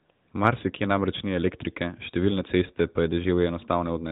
Marsikje namreč ni elektrike, številne ceste pa je deževje enostavno